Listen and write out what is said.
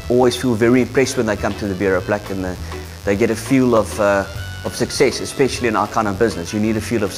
always feel very impressed when they come to the Bureaux Black and the, they get a feel of, uh, of success, especially in our kind of business. You need a feel of